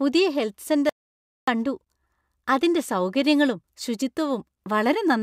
പുതിയ health centre കണ്ടു, അതിന്റെ സൗകര്യങ്ങളും ,ശുചിത്വവും വളരെ